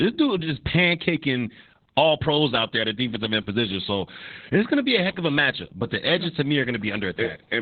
This dude is pancaking all pros out there at the defensive end position. So it's going to be a heck of a matchup. But the edges to me are going to be under attack. And, and